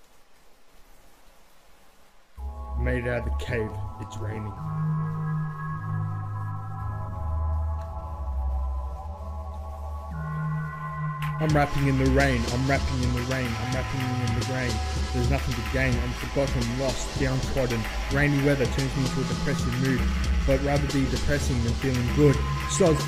Made it out of the cave. It's raining. I'm rapping in the rain, I'm rapping in the rain, I'm rapping in the rain. There's nothing to gain, I'm forgotten, lost, downtrodden. Rainy weather turns me into a depressive mood, but rather be depressing than feeling good. Stars